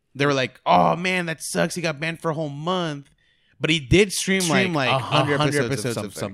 they were like, oh man, that sucks. He got banned for a whole month. But he did stream like a hundred episodes of something.